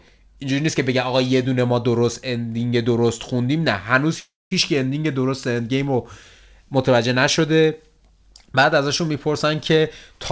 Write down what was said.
اینجوری نیست که بگه آقا یه دونه ما درست اندینگ درست خوندیم نه هنوز هیچ که اندینگ درست اندگیم رو متوجه نشده بعد ازشون میپرسن که